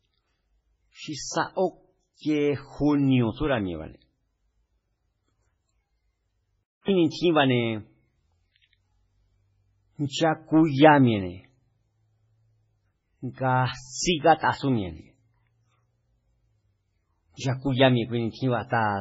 xi sa óctub juni̱o̱ tsúra̱ mi̱e̱ne̱, ni̱tjinba̱ne̱ nchakuya mi̱e̱ne̱ nga jtsí kata tsú mi̱e̱ne̱, nchakuya mi̱e̱ kui ni̱tjinba̱ a̱taa̱